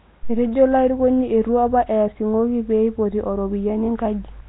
Etejo ilo airukoni eitu apaa eas eng'oki pee eipotu ropiyiani enkaji